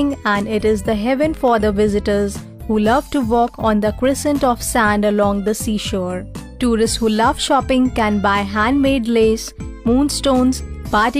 and it is the heaven for the visitors who love to walk on the crescent of sand along the seashore. Tourists who love shopping can buy handmade lace, moonstones, batik